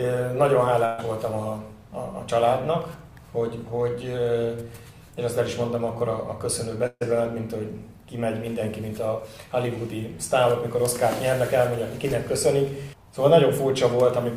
Nagyon hálás voltam a, a, a családnak, hogy, hogy én azt el is mondtam akkor a, a köszönő beszédben, mint hogy kimegy mindenki, mint a hollywoodi sztárok, mikor Oszkárt nyernek, elmegy, hogy kinek köszönik. Szóval nagyon furcsa volt, amikor